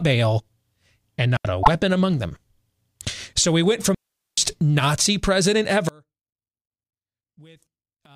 bail and not a weapon among them. So we went from worst Nazi president ever with